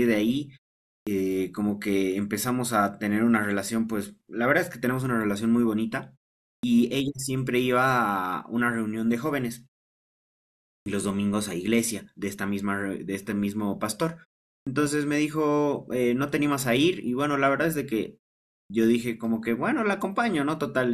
de ahí, eh, como que empezamos a tener una relación, pues la verdad es que tenemos una relación muy bonita. Y ella siempre iba a una reunión de jóvenes. y los domingos a iglesia de, esta misma, de este mismo pastor. Entonces me dijo, eh, no te animas a ir y bueno, la verdad es de que yo dije como que, bueno, la acompaño, ¿no? Total,